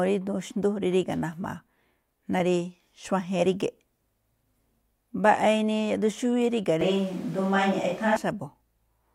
rí duun xndú rí ríga̱ najma̱a̱, ná rí xuajen ríge̱ꞌ. Mbaꞌa inii yaꞌduun xúwí ríga̱, rí duun maña̱ꞌ, etháán xa̱bo̱,